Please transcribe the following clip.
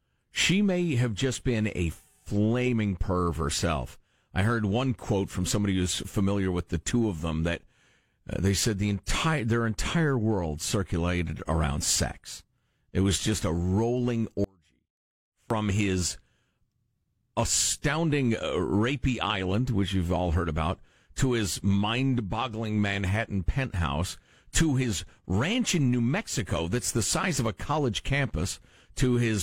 She may have just been a flaming perv herself. I heard one quote from somebody who's familiar with the two of them that uh, they said the entire their entire world circulated around sex. It was just a rolling from his astounding uh, rapey island, which you've all heard about, to his mind-boggling Manhattan penthouse to his ranch in New Mexico that's the size of a college campus to his